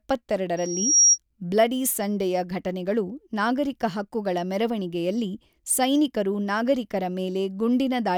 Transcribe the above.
ಎಪ್ಪತ್ತೆರಡರಲ್ಲಿ "bloody ಸಂಡೆ"ಯ ಘಟನೆಗಳು ನಾಗರಿಕ ಹಕ್ಕುಗಳ ಮೆರವಣಿಗೆಯಲ್ಲಿ ಸೈನಿಕರು ನಾಗರಿಕರ ಮೇಲೆ ಗುಂಡಿನ